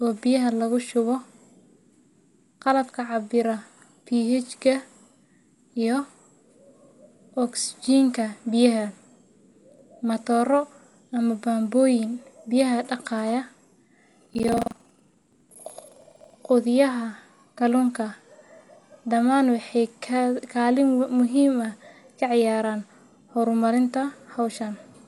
oo biyaha lagu shubo, qalabka cabbira pH-ga iyo oksijiinta biyaha, matooro ama bambooyin biyaha dhaqaya, iyo quudiyaha kalluunka. Dhammaan waxay kaalin muhiim ah ka ciyaaraan horumarinta hawshan.